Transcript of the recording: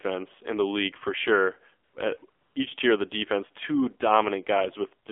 defense in the league for sure. At uh, each tier of the defense, two dominant guys with